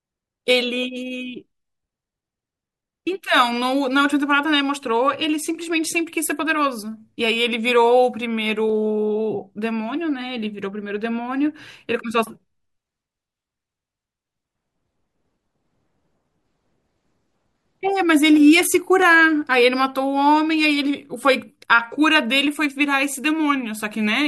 Ele. Então, no- na última temporada, né, mostrou, ele simplesmente sempre quis ser poderoso. E aí ele virou o primeiro demônio, né? Ele virou o primeiro demônio. Ele começou a É, mas ele ia se curar. Aí ele matou o homem, aí ele foi a cura dele foi virar esse demônio. Só que, né,